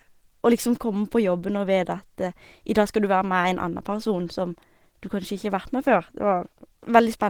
Å liksom komme på jobben og vite at i dag skal du være med en anna person som du kanskje ikke har vært med før, det var veldig